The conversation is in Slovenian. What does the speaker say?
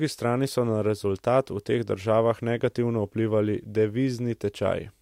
strani so na rezultat v teh državah negativno vplivali devizni tečaji.